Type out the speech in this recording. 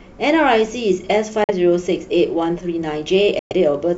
N R I C is S five zero six eight one three nine J date of birth